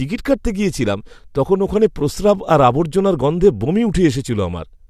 Ticket কাটতে গেছিলাম, তখন ওখানে প্রস্রাব আর আবর্জনার গন্ধে বমি উঠে এসেছিল আমার!